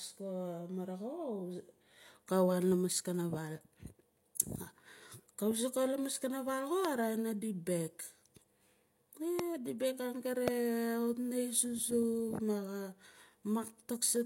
a maara xo kawan lamaskana vaal ka wizik lamaskana vaal xo ka raa- in adi baayaak eh adi baayaak angare kawit na zuzuf ma xa mak taksart